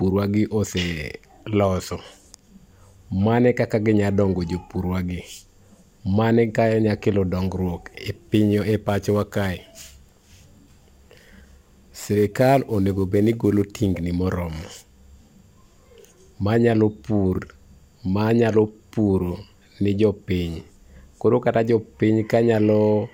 jopurwagi oseloso. Mano e kaka ginyalo dongo jopurwagi. Mano e ka inyalo kelo dongruok e pinywa, e pachowa kae. Sirkal onego bed ni golo tingni moromo, manyalo pur, manyalo puro ni jopiny. Koro kata jopiny kanyalo,